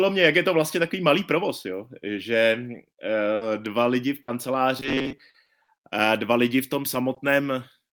mě, jak je to vlastně takový malý provoz, jo? že dva lidi v kanceláři, dva lidi v tom samotném,